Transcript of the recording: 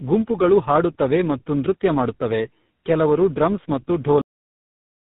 ಗುಂಪುಗಳು ಹಾಡುತ್ತವೆ ಮತ್ತು ನೃತ್ಯ ಮಾಡುತ್ತವೆ, ಕೆಲವರು ಡ್ರಮ್ಸ್ ಮತ್ತು ಢೋಲಕ್